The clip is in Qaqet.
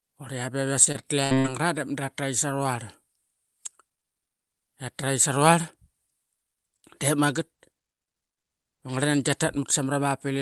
duqurlia biase bep tatle ama manangara da ra trai saruvarl. Dep magat da ma ngarlnangi iatatmat samara ma